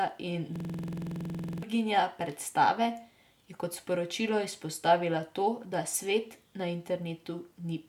in dramaturginja predstave, je kot sporočilo izpostavila to, da svet na internetu ni